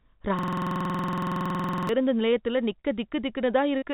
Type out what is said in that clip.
ராத்திரி பேருந்து நிலையத்துல நிக்க திக் திக்குன்னு தான் இருக்கு.